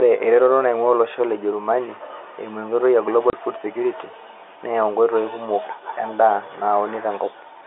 Ore eretoto naing'uaa olosho le Jerumani eimu enkoitoi e Global Food Security neyau nkoitoi kumok endaa naauni tenkop.